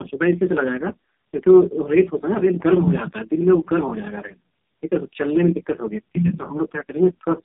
सुबह इसलिए चला जाएगा क्योंकि वो रेत होता है ना रेत गर्म हो जाता है दिन में वो गर्म हो जाएगा रेत ठीक है तो चलने में दिक्कत होगी ठीक है तो हम लोग क्या करेंगे थोड़ा